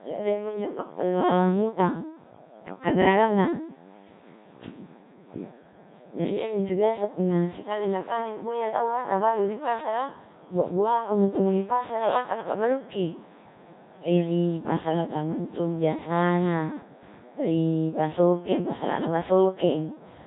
rie-rie mo injo pappaluang utang pa kanreangangngang, jari ya mintu biasa punna sikali na panen bue na tau a na balu ripasara buabuangangmo intu mange pasara lampa na pa'baluki, e ri pasara tanuntung biasana, ri basokeng pasarana basokeng,